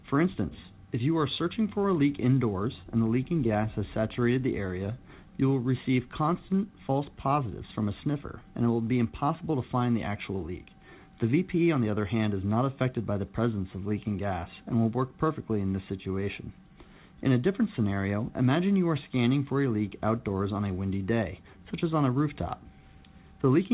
For instance, if you are searching for a leak indoors and the leaking gas has saturated the area, you will receive constant false positives from a sniffer, and it will be impossible to find the actual leak. The VPE, on the other hand, is not affected by the presence of leaking gas and will work perfectly in this situation. In a different scenario, imagine you are scanning for a leak outdoors on a windy day, such as on a rooftop. The leaking